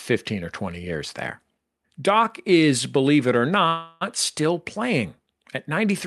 15 or 20 years there. Doc is, believe it or not, still playing at 93